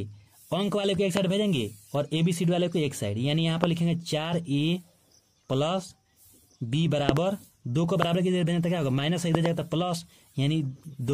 अंक वाले को एक साइड भेजेंगे और ए बी सी डी वाले को एक साइड यानी यहाँ पर लिखेंगे चार ए प्लस बी बराबर दो को बराबर की भेजना तो क्या होगा माइनस इधर जाएगा तो प्लस यानी दो